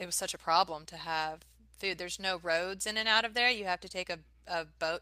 it was such a problem to have food. There's no roads in and out of there. You have to take a, a boat